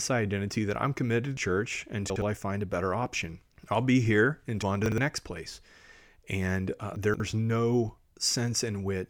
This identity that I'm committed church until I find a better option. I'll be here until on to the next place. And uh, there's no sense in which